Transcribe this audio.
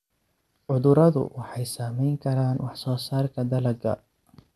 Cuduradu waxay saameyn karaan wax soo saarka dalagga.